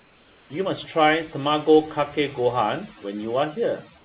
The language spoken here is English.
you must try Tamago Kake Gohan when you are here